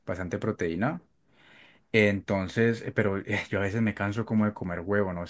bastante proteína. Entonces, eh, pero eh, yo a veces me canso como de comer huevo, no